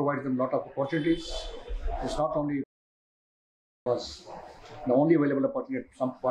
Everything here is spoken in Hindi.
provides them lot of opportunities it's not only the was the only available opportunity some part